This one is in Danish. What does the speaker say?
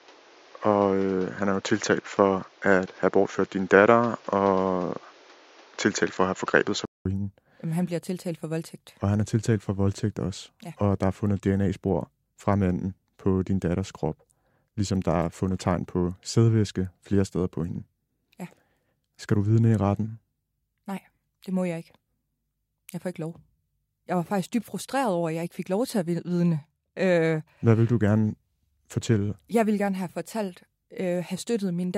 Og øh, han er jo tiltalt for at have bortført din datter, og tiltalt for at have forgrebet sig på hende. Jamen, han bliver tiltalt for voldtægt. Og han er tiltalt for voldtægt også. Ja. Og der er fundet DNA-spor fra manden på din datters krop. Ligesom der er fundet tegn på sædvæske flere steder på hende. Ja. Skal du vidne i retten? Nej, det må jeg ikke. Jeg får ikke lov jeg var faktisk dybt frustreret over, at jeg ikke fik lov til at vidne. Øh, Hvad vil du gerne fortælle? Jeg vil gerne have fortalt, øh, have støttet min